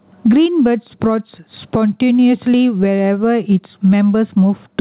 Green Bird sprouts spontaneously wherever its members move